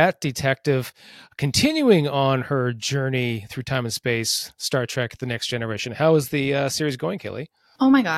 detective, continuing on her journey through time and space, Star Trek The Next Generation. How is the uh, series going, Kaylee? Oh my gosh,